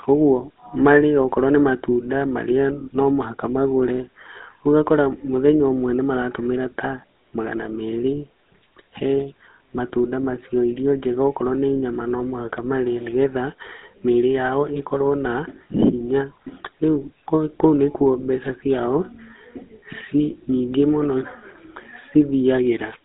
ũguo marĩe okorwo nĩ matunda marĩe no mũhaka magũre, rĩu ũgakora mũthenya ũmwe nĩmaratũmĩra ta magana merĩ he matunda macio, irio njega okorwo nĩ nyama no mũhaka marĩe nĩgetha mĩrĩ yao ĩkorwo na hinya rĩu kũu nĩkuo mbeca ciao ci nyingĩ mũno cithiagĩra.